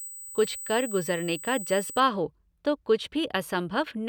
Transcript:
कुछ कर गुजरने का जज़्बा हो, तो कुछ भी असंभव